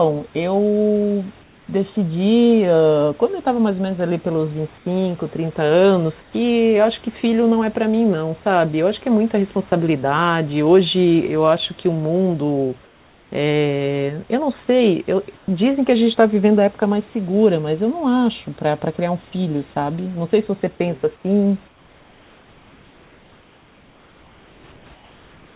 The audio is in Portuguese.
eu decidi, ah, quando eu estava mais ou menos ali pelos 25 30 anos, que eu acho que filho não é para mim, não, sabe? Eu acho que é muita responsabilidade. Hoje eu acho que o mundo. é, eu não sei, eu- dizem que a gente está vivendo a época mais segura, mas eu não acho para para criar um filho, sabe? Não sei se você pensa assim.